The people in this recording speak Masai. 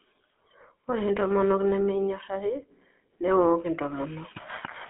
Ore intomonok nemenyorari newook intomonok.